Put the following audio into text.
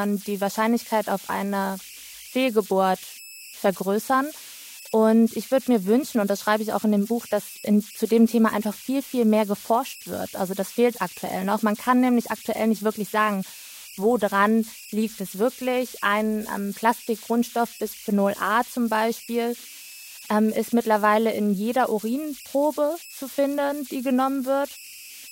die Wahrscheinlichkeit auf eine Fehlgeburt vergrößern. Und ich würde mir wünschen, und das schreibe ich auch in dem Buch, dass in, zu dem Thema einfach viel, viel mehr geforscht wird. Also das fehlt aktuell noch. Man kann nämlich aktuell nicht wirklich sagen, woran liegt es wirklich. Ein ähm, Plastikgrundstoff bis Phenol A zum Beispiel ähm, ist mittlerweile in jeder Urinprobe zu finden, die genommen wird.